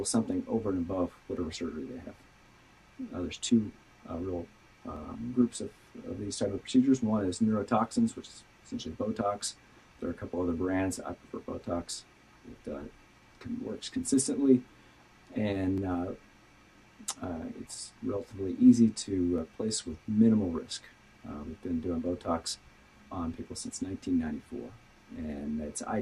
something over and above whatever surgery they have. Uh, there's two uh, real um, groups of, of, these type of procedures. One is neurotoxins, which is essentially Botox. There are a couple other brands. I prefer Botox. It uh, can, works consistently, and uh, it's relatively easy to place with minimal risk. we've been doing Botox on people since 1994 and it's